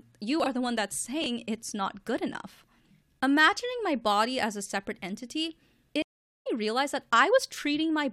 you are the one that's saying it's not good enough. Imagining my body as a separate entity, it me realize that I was treating my